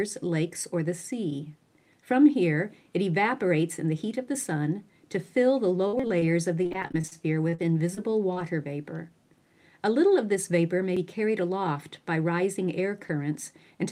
lakes, or the sea. From here, it evaporates in the heat of the sun to fill the lower layers of the atmosphere with invisible water vapor. A little of this vapor may be carried aloft by rising air currents until